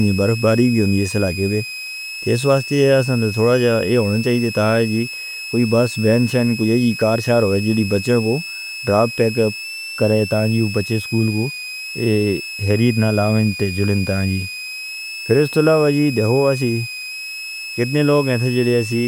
ہونی، برف باری بھی ہونی اس علاقے میں۔ اس واسطے آسی تھوڑا جا یہ ہون چاہیے تا جی کوئی بس وین شین کوئی جے جی کار شاروے جی دی بچہ کو ڈراب پیک اپ کرے تا جی بچہ سکول کو ہریٹ نہ لائیں تے جلند۔ تا جی پھر اس تو علاوہ جی دیکھو آسی کتنے لوگ ہیں تھے جی دی آسی